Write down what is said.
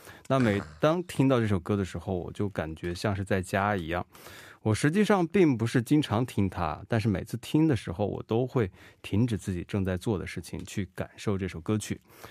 那每当听到这首歌的时候，我就感觉像是在家一样。我实际上并不是经常听它，但是每次听的时候，我都会停止自己正在做的事情，去感受这首歌曲。